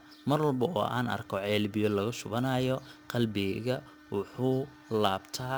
mar walba oo aan arko ceel biyo laga shubanayo, qalbigayga wuxuu laabta